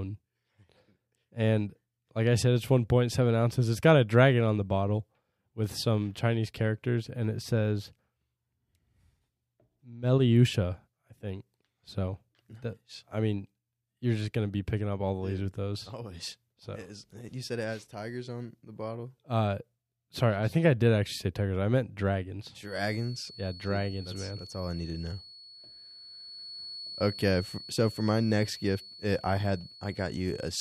And like I said, it's 1.7 ounces. It's got a dragon on the bottle with some Chinese characters, and it says Meliusha, I think. So, nice. that, I mean, you're just gonna be picking up all the leaves with those. Always. So Is- you said it has tigers on the bottle. uh, sorry, I think I did actually say tigers. I meant dragons. Dragons. Yeah, dragons, that's, man. That's all I needed to know. Okay, so for my next gift, it, eh, I had I got you a